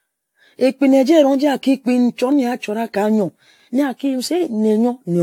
Ekpin eje erong nji a ki kpin, nchot yee a-chora ka nyor, eki yim se, eeh, nne yor nne